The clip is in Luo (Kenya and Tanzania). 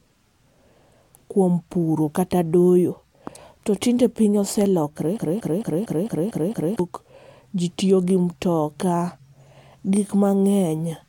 kuom puro kata doyo. To tinde piny oselokore. dhok, ji tiyo gi mtoka, gik mang'eny.